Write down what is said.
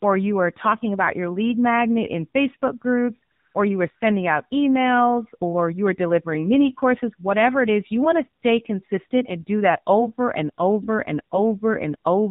or you are talking about your lead magnet in facebook groups or you are sending out emails or you are delivering mini courses whatever it is you want to stay consistent and do that over and over and over and over